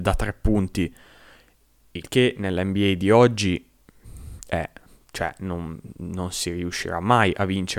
da tre punti, il che nell'NBA di oggi è, cioè, non, non si riuscirà mai a vincere